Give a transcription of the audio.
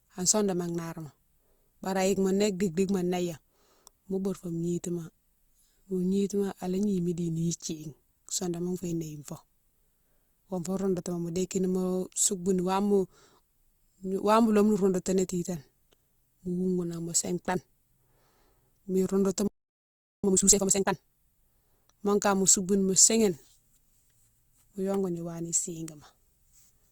an sodomé narema bari a yike mo né dike- dike ma néya mo bourfo gnitima, mo gnitima ala gnimi di ni thine sodoma fé néghine fo. Wonfou roundoutouma mo dékini mo soubouni wama- wama mo lome roundoutini titane mo wougounan mo sintane, mo roundoutouma mo sousé fo mo sintane mo kama mo soubouni mo sighine mo yongoni iwane siguima mo